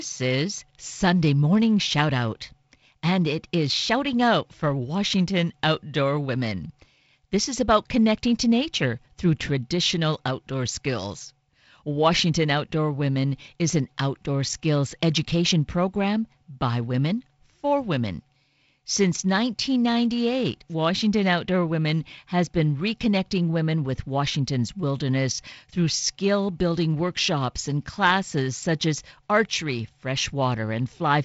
is Sunday Morning Shout Out, and it is shouting out for Washington outdoor women. This is about connecting to nature through traditional outdoor skills. Washington Outdoor Women is an outdoor skills education program by women for women. Since 1998, Washington Outdoor Women has been reconnecting women with Washington's wilderness through skill building workshops and classes such as archery, freshwater, and fly